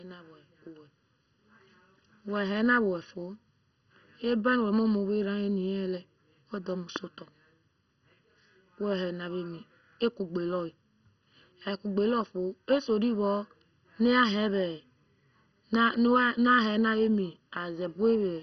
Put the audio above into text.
wehiyao wefio ebaniwemomuvran ebe wedimusora wehiniami augelea augelefio asorevo nihiya-eani